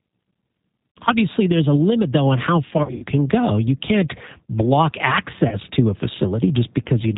Obviously, there's a limit, though, on how far you can go. You can't block access to a facility just because you